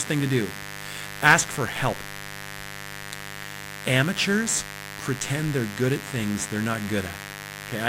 thing to do ask for help. Amateurs pretend they're good at things they're not good at. Okay, I